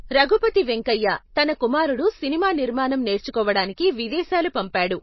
రఘుపతి వెంకయ్య తన కుమారుడు సినిమా నిర్మాణం నేర్చుకోవడానికి విదేశాలు పంపాడు.